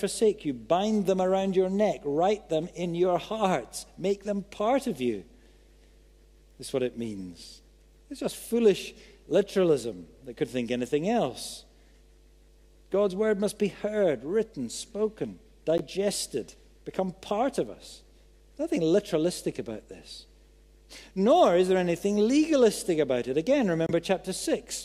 forsake you. Bind them around your neck, write them in your hearts, make them part of you. That's what it means. It's just foolish literalism that could think anything else. God's word must be heard, written, spoken, digested, become part of us. Nothing literalistic about this. Nor is there anything legalistic about it. Again, remember chapter 6.